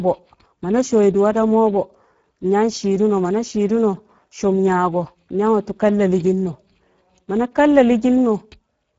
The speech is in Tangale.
wọbọ mọna sọọụ dụ waa da ma wọbọ nyan sịdụnọ mọna sịdụnọ sụụm yaagọ nyan watụ kal laliinọ, mọna kal lalịịgịnọ